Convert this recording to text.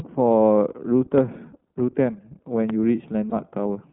for Ruthanne when you reach Landmark Tower